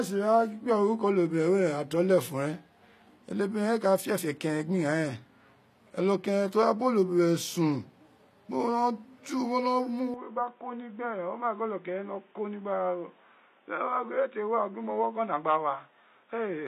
daghan ee ato lefun re olobiren ee ka fiofo ono keren egbe igha ren onokeren to wa ba ono bren sun biri wo no mi yun we gba koni gbe ren o ma gin onokeren re no koni gba ra ro eete wa o wa gin mo wino gona gba wa e